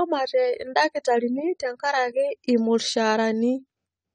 Kigomate ildakitarini tenkaraki irmushaarani